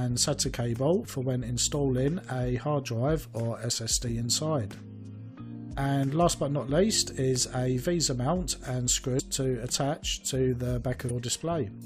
and SATA cable for when installing a hard drive or SSD inside. And last but not least is a VESA mount and screws to attach to the back of your display.